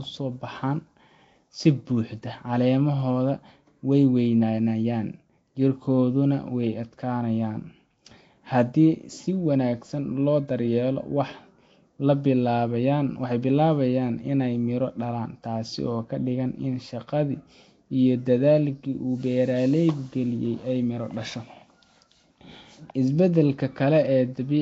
baxaan si buuxda caleemahooda way weynaanayaan, jiriddooduna way adkaanayaan. Haddii si wanaagsan loo daryeelo, waxay bilaabayaan inay midho dhalaan, taas oo ka dhigan in shaqadii iyo dadaalkii uu beeralaygu geliyay ay miro dhasho. Isbedelka kale ee